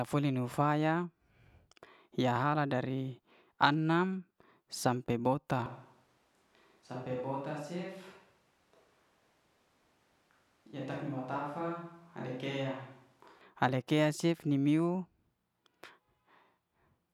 foni no faya ya hala dari an'nam sampe bota, sampe bota sief ye tak yo wafa hale kea, hale kea cif limiuw